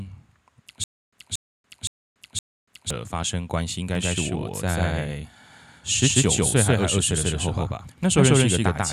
身者发生关系，应该是我在十九岁还二十岁的时候吧。那时候认识一个大姐，